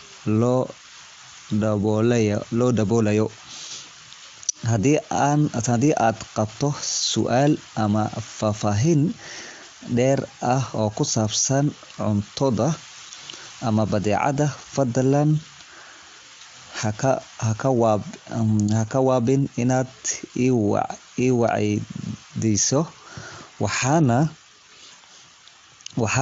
la xiriira dalabkaaga si buuxda loo daboolo. Haddii aad qabto su'aal ama aad u baahato faahfaahin dheeri ah oo ku saabsan cuntada ama badeecada, fadlan ha ka waaban inaad i weydiiso. Waxaan